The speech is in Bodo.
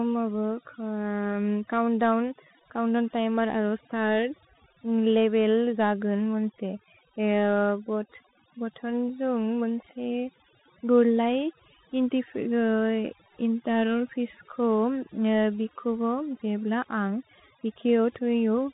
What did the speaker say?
चोउन्त्दोव्न् तिमेर् अरो स्तर् लबेल् ज गुन् मन्से। ए बोतन् जुन्ग् मन्से गुलै इन्तरुल् फिस्कोम् बेको बोम् जे ब्ल अन्ग्, बेकेओ तुन्यु